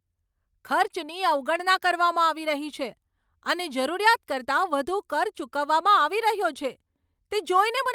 ખર્ચની અવગણના કરવામાં આવી રહી છે અને જરૂરિયાત કરતાં વધુ કર ચૂકવવામાં આવી રહ્યો છે તે જોઈને મને